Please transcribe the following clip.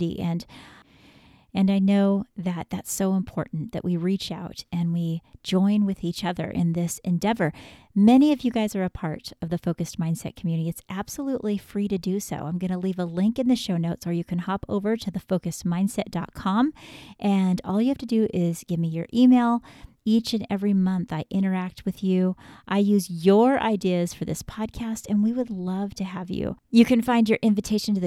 and and I know that that's so important that we reach out and we join with each other in this endeavor. Many of you guys are a part of the Focused Mindset community. It's absolutely free to do so. I'm going to leave a link in the show notes, or you can hop over to thefocusedmindset.com. And all you have to do is give me your email each and every month, I interact with you. I use your ideas for this podcast, and we would love to have you. You can find your invitation to the